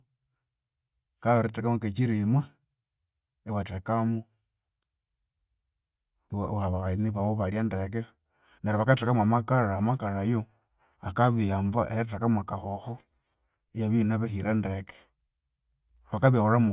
ka babirithekamu akekyirima, iwathekamu iwaha abagheni bawu ibalya ndeke. Neryu bakathekamu amakalha, amakalha ayu akabiyamba eritheka mwa kahoho iyabya iyinabehire ndeke. Bakabyahulha mwa